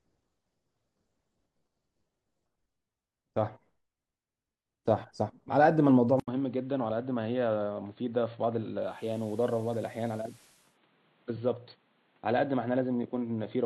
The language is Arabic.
صح صح صح على قد ما الموضوع مهم جدا وعلى قد ما هي مفيده في بعض الاحيان وضاره في بعض الاحيان على قد بالظبط على قد ما احنا لازم يكون في